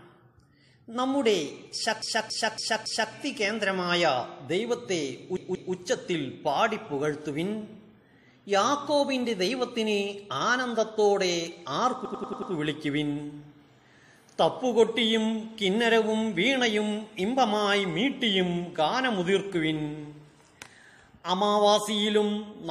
നമ്മുടെ ശക്തി കേന്ദ്രമായ ദൈവത്തെ ഉച്ചത്തിൽ പാടിപ്പുകഴ്ത്തുവിൻ യാക്കോബിൻ്റെ ദൈവത്തിനെ ആനന്ദത്തോടെ ആർക്കു വിളിക്കുവിൻ തപ്പുകൊട്ടിയും കിന്നരവും വീണയും ഇമ്പമായി മീട്ടിയും ഗാനമുതിർക്കുവിൻ അമാവാസിയിലും